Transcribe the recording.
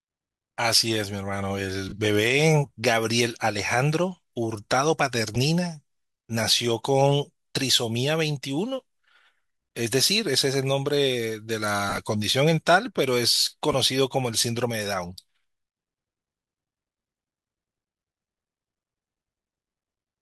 Así es, mi hermano. El bebé Gabriel Alejandro Hurtado Paternina nació con trisomía veintiuno, Es decir, ese es el nombre de la condición en tal, pero es conocido como el síndrome de Down.